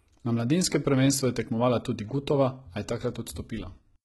Na mladinskem prvenstvu je tekmovala tudi Gutova, a je takrat odstopila.